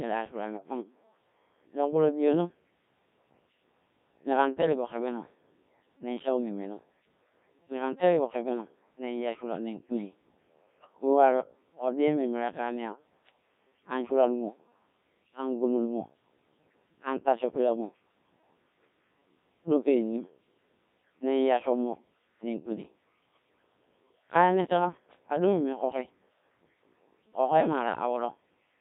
ne ta ya shuranni ƙpang. Longku ta diyana ne kan te ti po kebeno nen shau memmeno ne kan te ti po kebeno nen ya shuran nen kpiri we ular koɗɗiya memme ta tewani ya an shuran mo, an gunul mo, an tashsho pira mo ɗo pennim nen ya shommo nen kpiri. Ka ye ne tuka a do ulemmii ƙoƙoi, ƙoƙoi maa ta aworo